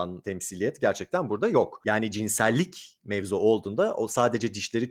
olan temsiliyet gerçekten burada yok. Yani cinsellik mevzu olduğunda o sadece dişleri